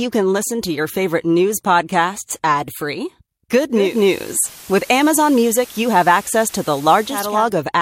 you can listen to your favorite news podcasts ad free? Good news! With Amazon Music, you have access to the largest catalog of